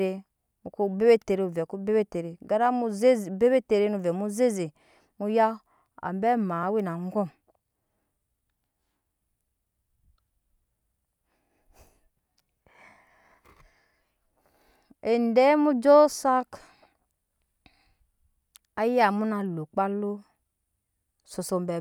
tere mu ko bebet tere ovɛ ko bebet tere gara mu te bebet tere no ovɛ muu zeze muya abe amaa we na angon ede mujo osak aya mu na ukpa lo sese obai